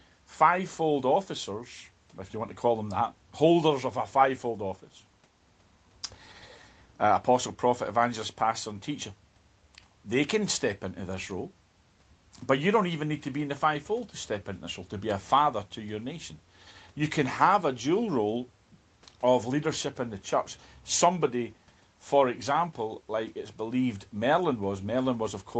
fivefold officers, if you want to call them that, holders of a fivefold office uh, apostle, prophet, evangelist, pastor, and teacher, they can step into this role but you don't even need to be in the fivefold to step into this role, to be a father to your nation. You can have a dual role of leadership in the church. Somebody, for example, like it's believed Merlin was. Merlin was, of